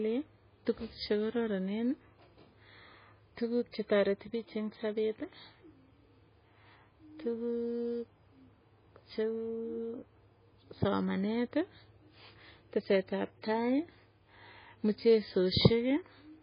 tukuk chekararaneni, tukuk che tareti piich eng sapeti, tukuuk cheu somanet tesetap tai. Mchesoshek